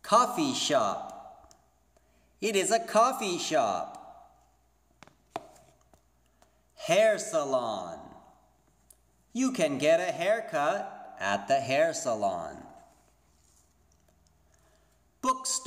Coffee shop. It is a coffee shop. Hair salon. You can get a haircut at the hair salon